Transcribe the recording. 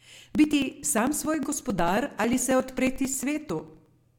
Biti sam svoj gospodar ali se odpreti svetu?